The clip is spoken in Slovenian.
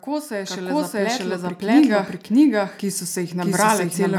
Kako se je šele zapletlo pri knjigah, ki so se jih nabrale cele